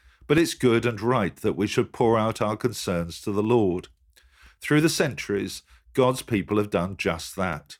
But it's good and right that we should pour out our concerns to the Lord. Through the centuries, God's people have done just that